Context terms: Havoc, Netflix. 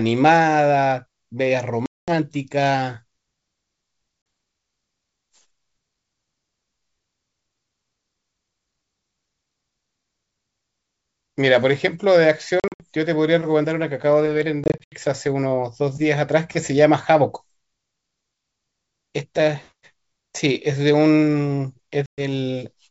animadas, medias románticas. Mira, por ejemplo, de acción, yo te podría recomendar una que acabo de ver en Netflix hace unos dos días atrás que se llama Havoc. Esta, sí, es de un, es del,